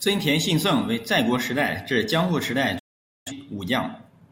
真田信胜为战国时代至江户时代期武将。